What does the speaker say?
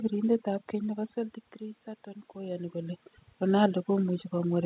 biriindet ab keny nebo Celtic Chris Sutton koyaani kole Ronaldo komuuchi kong'wereer